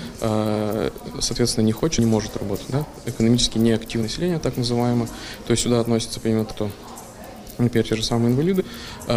э, соответственно, не хочет не может работать, да, экономически неактивное население, так называемое. То есть сюда относится помимо того, что например, те же самые инвалиды